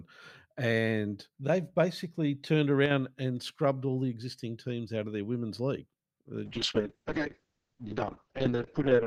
and they've basically turned around and scrubbed all the existing teams out of their women's league. They just went, okay, you're done. And they've put out